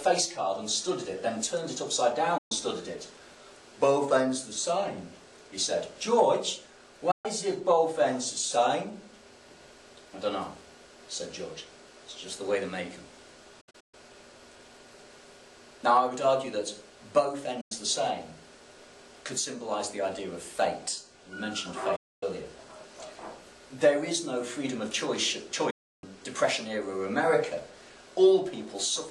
face card and studied it, then turned it upside down studied it. Both Bovein's the same. he said. George, why is your both ends the same? I don't know, said George. It's just the way they make them. Now, I would argue that both ends the same could symbolise the idea of fate. We mentioned fate earlier. There is no freedom of choice, choice Depression-era America. All people suffer